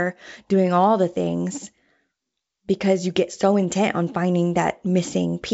doing all the things because you get so intent on finding that missing